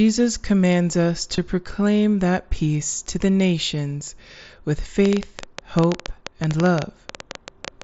Jesus commands us to proclaim that peace to the nations with faith, hope, and love.